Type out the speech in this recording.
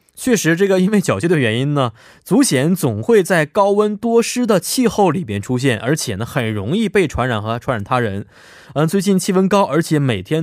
确实，这个因为脚气的原因呢，足 癣总会在高温多湿的气候里边出现，而且呢，很容易被传染和传染他人。嗯，最近气温高，而且每天